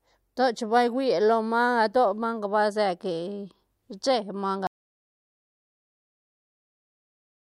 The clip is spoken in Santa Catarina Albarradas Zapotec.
to chin va guila lo manga to manga va se que cheeb manga